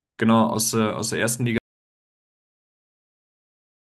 Genau, aus der, aus der ersten Liga